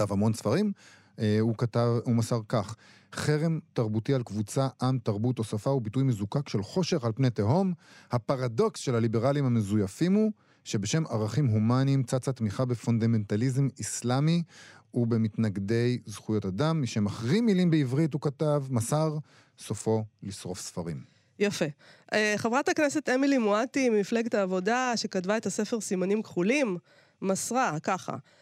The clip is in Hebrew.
המון ספרים. אה, הוא כתב, הוא מסר כך: חרם תרבותי על קבוצה, עם, תרבות או שפה הוא ביטוי מזוקק של חושך על פני תהום. הפרדוקס של הליברלים המזויפים הוא שבשם ערכים הומניים צצה תמיכה בפונדמנטליזם אסלאמי ובמתנגדי זכויות אדם. מי שמחרים מילים בעברית, הוא כתב, מסר, סופו לשרוף ספרים. יפה. אה, חברת הכנסת אמילי מואטי ממפלגת העבודה, שכתבה את הספר סימנים כחולים, מסרה ככה: